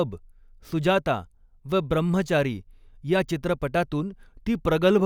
'सुजाता', व 'ब्रम्हचारी' या चित्रपटातून ती प्रगल्भ